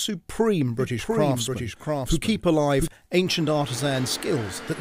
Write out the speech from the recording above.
supreme British craftsmen who keep alive ancient artisan skills that